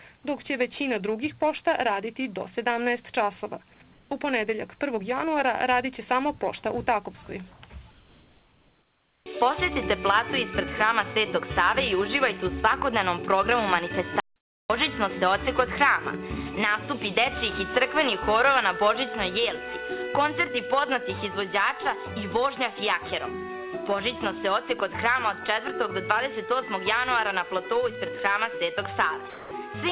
dok će većina drugih pošta raditi do 17 časova. U ponedeljak 1. januara radiće samo pošta u Takovskoj. Posjetite platu ispred hrama Svetog Save i uživajte u svakodnevnom programu manifestacije Božićno se oce kod hrama. Nastupi dečijih i crkvenih horova na Božićnoj jelci, koncerti poznatih izvođača i vožnja fijakerom. Božićno se oce kod hrama od 4. do 28. januara na platovu ispred hrama Svetog Save. Sve